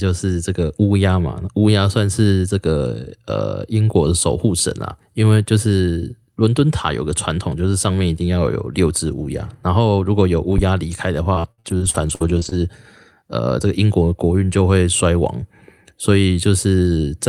就是这个乌鸦嘛，乌鸦算是这个呃英国的守护神啊。因为就是伦敦塔有个传统，就是上面一定要有六只乌鸦，然后如果有乌鸦离开的话，就是传说就是。呃，这个英国国运就会衰亡，所以就是